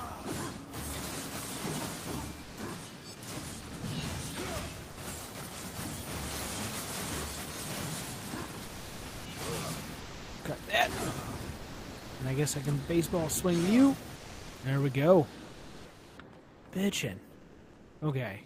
Cut that. And I guess I can baseball swing you. There we go. Bitchin'. Okay.